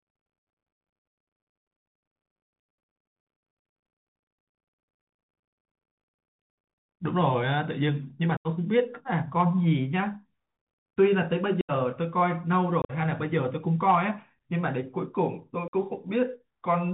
Đúng rồi, ờ, tự dưng. Nhưng mà tôi không biết nó là con gì nhá. tuy là tới bây giờ tôi coi lâu rồi hay là bây giờ tôi cũng coi á nhưng mà đến cuối cùng tôi cũng không biết con